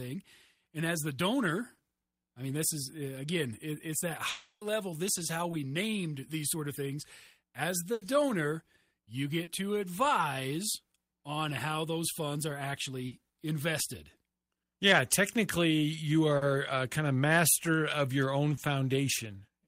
thing. And as the donor, I mean, this is uh, again, it, it's that high level. This is how we named these sort of things. As the donor, you get to advise on how those funds are actually invested. Yeah, technically, you are uh, kind of master of your own foundation,